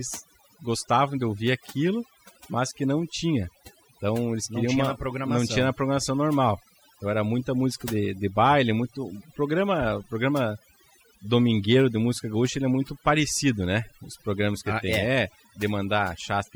eles gostavam de ouvir aquilo, mas que não tinha. Então eles queriam não tinha uma, na programação. não tinha na programação normal. Então era muita música de, de baile, muito programa, programa domingueiro de música gaúcha, ele é muito parecido, né? Os programas que ah, tem é. é demandar chasque